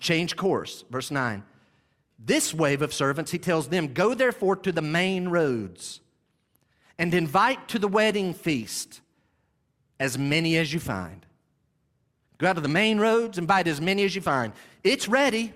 change course. Verse 9. This wave of servants, he tells them, Go therefore to the main roads and invite to the wedding feast as many as you find. Go out to the main roads, invite as many as you find. It's ready.